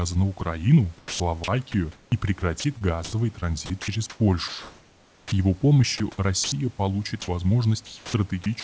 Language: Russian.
газа на Украину, в Словакию и прекратит газовый транзит через Польшу. С его помощью Россия получит возможность стратегического